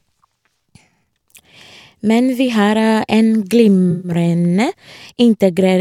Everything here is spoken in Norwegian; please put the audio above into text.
Men vi har en glimrende